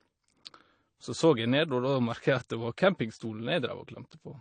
Så så jeg ned, og da merka jeg at det var campingstolen jeg dreiv og klemte på.